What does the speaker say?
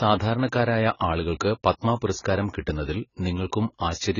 സാധാരണക്കാരായ ആളുകൾക്ക് പത്മ പുരസ്കാരം കിട്ടുന്നതിൽ നിങ്ങൾക്കും ആശ്ചര്യം